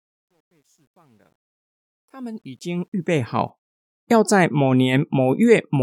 就被释放了，他们已经预备好。要在某年某月某